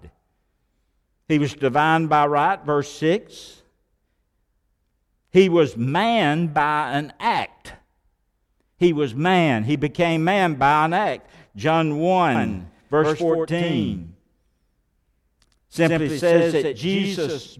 He was divine by right, verse 6. He was man by an act. He was man. He became man by an act. John 1, verse 14, simply says that Jesus